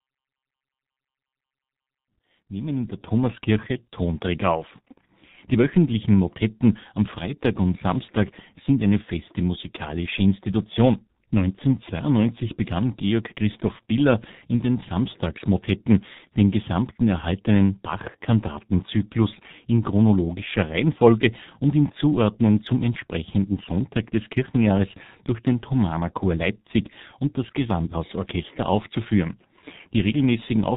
Organisten und Chöre aus dem In- und Ausland nehmen in der Thomaskirche Tonträger auf. Die wöchentlichen Motetten am Freitag und Samstag sind eine feste musikalische Institution. 1992 begann Georg Christoph Biller in den Samstagsmotetten den gesamten erhaltenen Bach-Kantatenzyklus in chronologischer Reihenfolge und in Zuordnung zum entsprechenden Sonntag des Kirchenjahres durch den Thomaner Chor Leipzig und das Gewandhausorchester aufzuführen die regelmäßigen